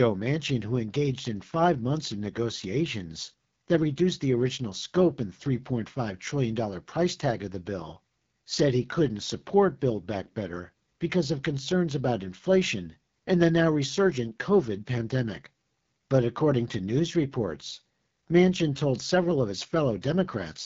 Joe Manchin, who engaged in five months of negotiations that reduced the original scope and $3.5 trillion price tag of the bill, said he couldn't support Build Back Better because of concerns about inflation and the now resurgent COVID pandemic. But according to news reports, Manchin told several of his fellow Democrats